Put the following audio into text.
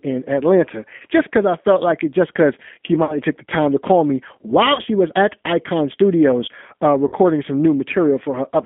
in Atlanta. Just because I felt like it, just because Kimani took the time to call me while she was at Icon Studios uh, recording some new material for her